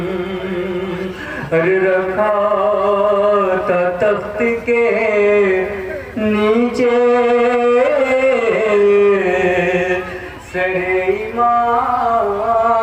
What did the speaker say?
रखा था तख्त के नीचे